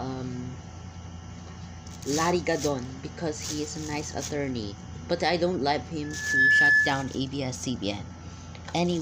um, Larry Gadon because he is a nice attorney, but I don't like him to shut down ABS-CBN.